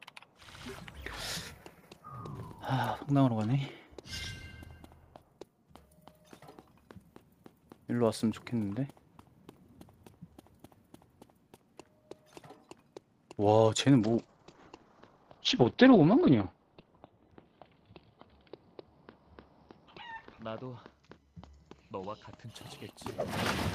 아, 황당으로 가네 일로 왔으면 좋겠는데 와 쟤는 뭐 집 어때로고만 그냥 나도 너와 같은 처지겠지